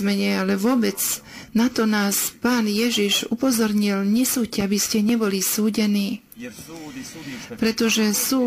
menej, ale vôbec na to nás pán Ježiš upozornil, nesúďte, aby ste neboli súdení. Pretože súd